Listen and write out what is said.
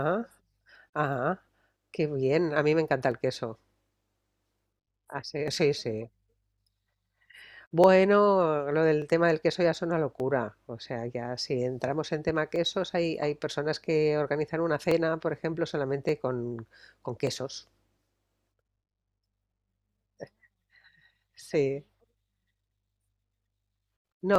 ah, qué bien. A mí me encanta el queso. Ah, sí, sí, sí. Bueno, lo del tema del queso ya es una locura. O sea, ya si entramos en tema quesos, hay, hay personas que organizan una cena, por ejemplo, solamente con, con quesos. Sí. No,